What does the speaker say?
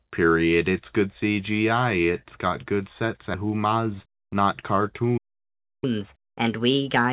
period. It's good CGI, it's got good sets, humaz, not cartoons. And we guys